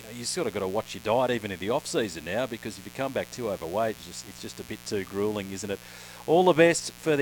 know you sort of got to watch your diet even in the off season now because if you come back too overweight, it's just it's just a bit too grueling, isn't it? All the best for the